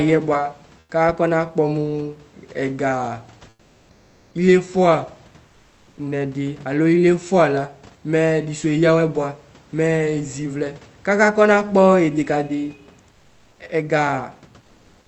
bua kakɔnakpɔ mʋ ɛga iliefua nɛdi alo iliefua la mɛ ɛdɩsu eya awɛbua, mɛ ezivlɛ kaka kɔna kpɔ idikadi, ɛgaega